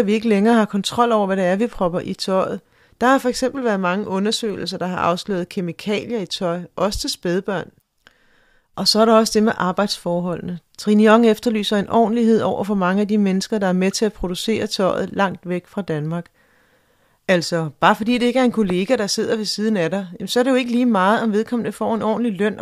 at vi ikke længere har kontrol over, hvad det er, vi propper i tøjet. Der har for eksempel været mange undersøgelser, der har afsløret kemikalier i tøj, også til spædbørn. Og så er der også det med arbejdsforholdene. Trine Jong efterlyser en ordentlighed over for mange af de mennesker, der er med til at producere tøjet langt væk fra Danmark. Altså, bare fordi det ikke er en kollega, der sidder ved siden af dig, så er det jo ikke lige meget, om vedkommende får en ordentlig løn